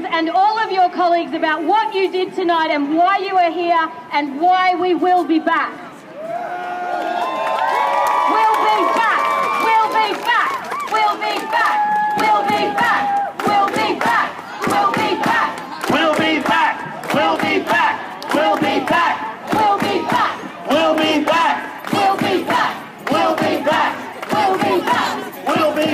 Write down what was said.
and all of your colleagues about what you did tonight and why you are here and why we will be back.